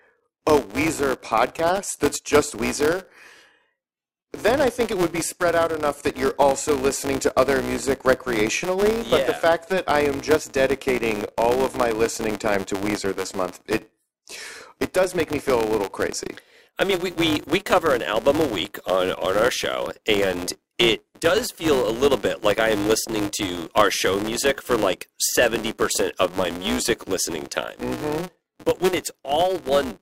a Weezer podcast that's just Weezer, then I think it would be spread out enough that you're also listening to other music recreationally. But the fact that I am just dedicating all of my listening time to Weezer this month, it it does make me feel a little crazy. I mean, we we we cover an album a week on on our show, and it does feel a little bit like I am listening to our show music for like seventy percent of my music listening time. Mm-hmm. But when it's all one